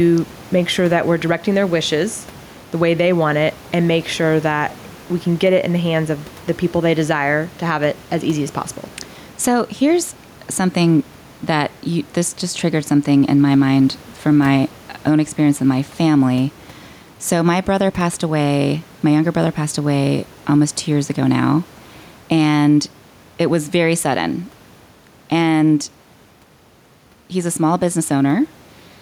to make sure that we're directing their wishes the way they want it and make sure that we can get it in the hands of the people they desire to have it as easy as possible. So here's something that you this just triggered something in my mind from my own experience in my family. So my brother passed away, my younger brother passed away almost 2 years ago now, and it was very sudden. And he's a small business owner